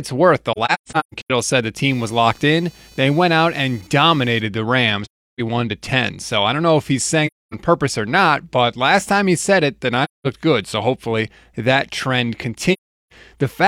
it's worth, the last time Kittle said the team was locked in, they went out and dominated the Rams 31 to 10. So I don't know if he's saying on purpose or not, but last time he said it, the Niners looked good. So hopefully that trend continues. The fact